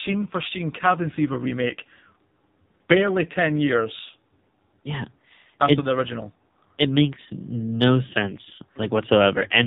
scene for scene Cabin Fever remake, barely ten years. Yeah, after it, the original. It makes no sense, like whatsoever, and